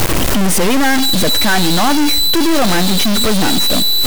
In seveda za tkanje novih, tudi romantičnih poznanstev.